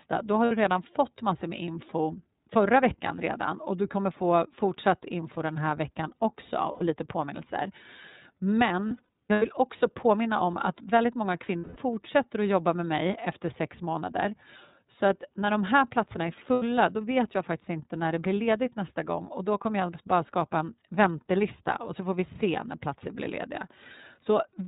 då har redan fått massor med info förra veckan redan och du kommer få fortsatt info den här veckan också och lite påminnelser. Men jag vill också påminna om att väldigt många kvinnor fortsätter att jobba med mig efter sex månader. Så att när de här platserna är fulla, då vet jag faktiskt inte när det blir ledigt nästa gång och då kommer jag bara skapa en väntelista och så får vi se när platser blir lediga. Så